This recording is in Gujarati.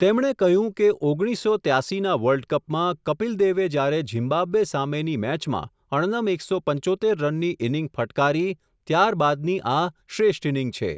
તેમણે કહ્યું કે, ઓગણીસસો ત્યાંશી ના વર્લ્ડ કપમાં, કપિલ દેવે જ્યારે ઝિમ્બાબ્વે સામેની મેચમાં, અણનમ એક સો પંચોતેર રનની ઇનિંગ ફટકારી, ત્યાર બાદની આ શ્રેષ્ઠ ઇનિંગ છે.